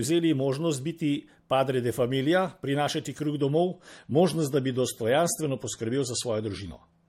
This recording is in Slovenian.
vzeli možnost biti padre de familia, prinašati kruh domov, možnost, da bi dostojanstveno poskrbel za svojo družino.